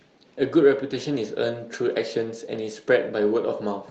A good reputation is earned through actions and is spread by word of mouth